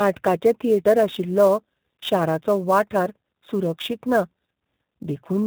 नाटकाचें थिएटर आशिल्लो शाराचो वाठार सुरक्षित ना देखून